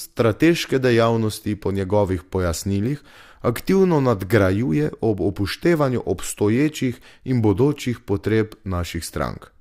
strateške dejavnosti po njegovih pojasnilih aktivno nadgrajuje ob upoštevanju obstoječih in bodočih potreb naših strank.